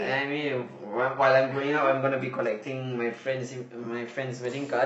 and mean while while I'm growing up I'm gonna be collecting my friend's in~ my friend's wedding cards